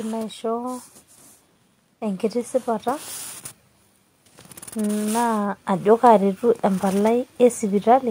naisho enkitishipata, na ajo karetu empalai esipitali,